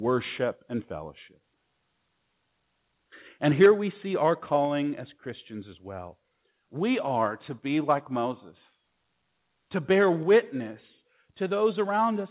worship and fellowship. And here we see our calling as Christians as well. We are to be like Moses, to bear witness to those around us